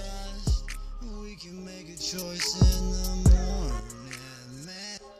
rest? We can make a choice in the morning, man.